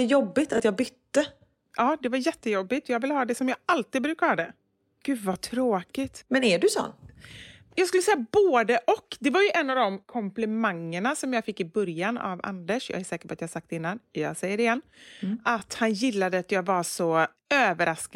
jobbigt att jag bytte? Ja, det var jättejobbigt. Jag vill ha det som jag alltid brukar ha det. Gud vad tråkigt. Men är du sån? Jag skulle säga både och. Det var ju en av de komplimangerna som jag fick i början av Anders. Jag är säker på att jag sagt det innan. Jag säger det igen. Mm. Att han gillade att jag var så överraskande.